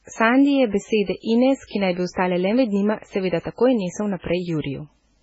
Sandi je besede Ines, ki naj bi ostale le med njima, seveda takoj nesel naprej Juriju ...